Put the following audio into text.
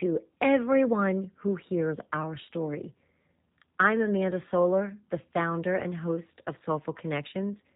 to everyone who hears our story. I'm Amanda Solar, the founder and host of Soulful Connections